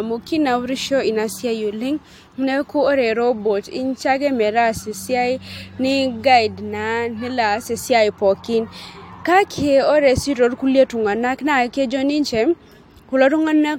amu kinaurisho ina siai oleng' neeku ore ii robot ii incho ake metaasa esiai ni guide naa nilo aas esiai pookin. Kake ore sii too irkulie tungana naa kejo ninche kulo tungana